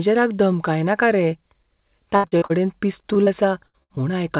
धमकायनाका रे. ताचेकडेन पिस्तूल आसा म्हूण आयकलां